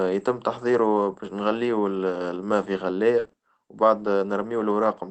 يتم تحضيره باش نغليو الماء في غلاية، وبعد نرميو الوراق